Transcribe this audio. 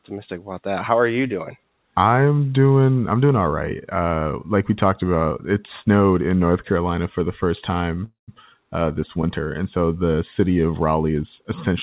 optimistic about that. How are you doing? I'm doing I'm doing all right. Uh, like we talked about, it snowed in North Carolina for the first time uh, this winter, and so the city of Raleigh is essentially